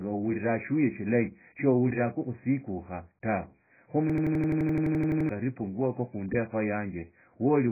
ouriraa siba shilahi shouriraa kukhusikukha tawe kho karibu ngwoo khundakho yanje wal